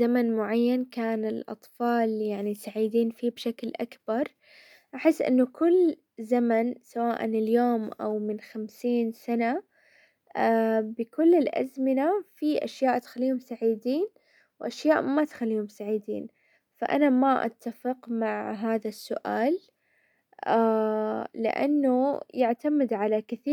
زمن معين كان الاطفال يعني سعيدين فيه بشكل اكبر، احس انه كل زمن سواء اليوم او من خمسين سنة بكل الازمنة في اشياء تخليهم سعيدين واشياء ما تخليهم سعيدين، فانا ما اتفق مع هذا السؤال، لانه يعتمد على كثير